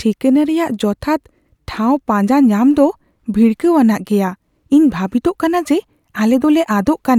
ᱴᱷᱤᱠᱟᱹᱱᱟ ᱨᱮᱭᱟᱜ ᱡᱚᱛᱷᱟᱛ ᱴᱷᱟᱶ ᱯᱟᱸᱡᱟ ᱧᱟᱢ ᱫᱚ ᱵᱷᱤᱲᱠᱟᱹᱣᱟᱱᱟᱜ ᱜᱮᱭᱟ ᱾ ᱤᱧ ᱵᱷᱟᱵᱤᱛᱚᱜ ᱠᱟᱱᱟ ᱡᱮ ᱟᱞᱮ ᱫᱚᱞᱮ ᱟᱫᱚᱜ ᱠᱟᱱᱟ